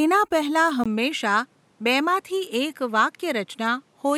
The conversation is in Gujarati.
તેના પહેલાં હંમેશાંં બેમાંથી એક વાક્યરચના હોય